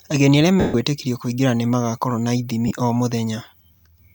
Ageni arĩa megwĩtĩkĩrio kũingĩra nĩ magakoragwo na ĩthimi o mũthenya.